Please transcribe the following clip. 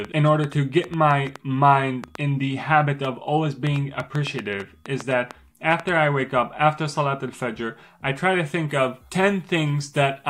in order to get my mind in the habit of always being appreciative is that after I wake up, after Salat al Fajr, I try to think of 10 things that